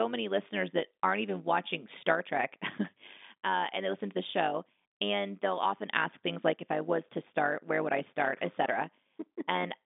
many listeners that aren't even watching Star Trek, uh, and they listen to the show, and they'll often ask things like, "If I was to start, where would I start?" etc. and